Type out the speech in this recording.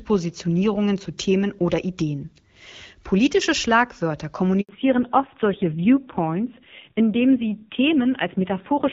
Positionierungen zu Themen oder Ideen. Politische Schlagwörter kommunizieren oft solche Viewpoints, indem sie Themen als metaphorische